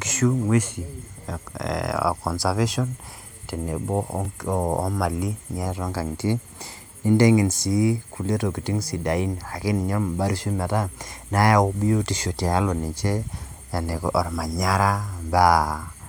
onkishu ngwesi ee oconservation ee tenebo omali naatae toonkangitie , nintengen sii kulie tokitin sidain ormabatishioi metaa , nayau biotiosho tialo ninche , enaiko ormanyara , imbaa